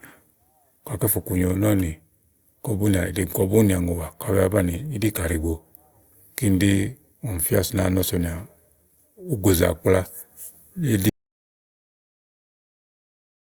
kàá kɛ fò kùnyo nɔ́ɔ̀nì kɔ búnì nìà ɖèɖè, kɔ búni nìà ìŋòwò kɔ bìà bú banìi íɖìkà ɖìigbo kíni ɖì iku màa ɔmi fíà sònìà à màáa nɔ sònìà ògòzè àkpla íɖì